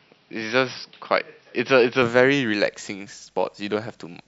is just quite it's a it's a very relaxing sports you don't have to